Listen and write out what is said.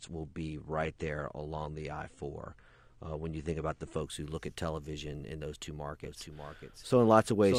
will be right there along the I 4 uh, when you think about the folks who look at television in those two markets. So, in lots of ways,